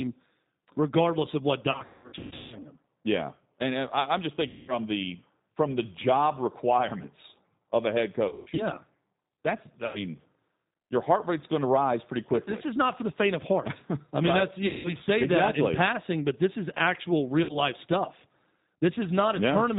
regardless of what doctors are telling him. Yeah, and uh, I'm just thinking from the from the job requirements of a head coach. Yeah, that's I mean your heart rate's going to rise pretty quickly. This is not for the faint of heart. I mean, right. that's, you say exactly. that in passing, but this is actual real life stuff. This is not a yeah. tournament